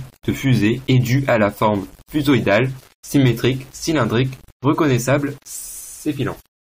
de fusée est dû à la forme fusoïdale, symétrique, cylindrique reconnaissable s'effilant.